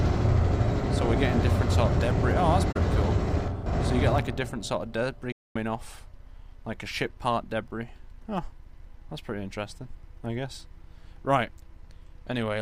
So we're getting different sort of debris. Oh, that's pretty cool. So you get like a different sort of debris coming off. Like a ship part debris. Oh, that's pretty interesting, I guess. Right. Anyway,